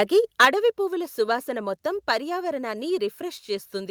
అలాగే, అడవి పువ్వుల సువాసన మొత్తం పర్యావరణాన్ని రిఫ్రెష్ చేస్తుంది.